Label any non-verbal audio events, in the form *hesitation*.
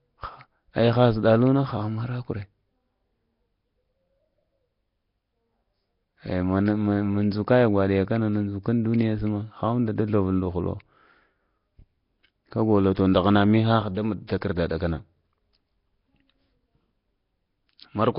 aya ha zɗal gulen ha marakure aya wan njuka waya gagna njukan duniya ne sma. ha nda dovəl dovəllo ka golo da huna mihahada magn takarda ɗakana *hesitation* mar